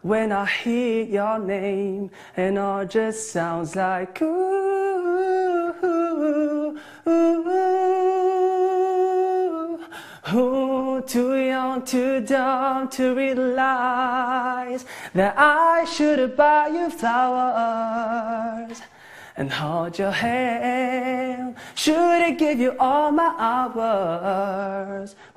when I hear your name, and all just sounds like ooh. Who too young, too dumb to realize that I should buy you flowers and hold your hand. Should I give you all my hours